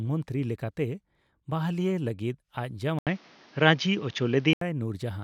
ᱢᱚᱱᱛᱨᱤ ᱞᱮᱠᱟᱛᱮ ᱵᱟᱹᱦᱞᱤᱭᱮ ᱞᱟᱹᱜᱤᱫ ᱟᱡ ᱡᱟᱣᱟᱭ ᱨᱟᱹᱡᱤ ᱚᱪᱚ ᱞᱮᱫᱮᱭᱟᱭ ᱱᱩᱨᱡᱟᱦᱟᱱ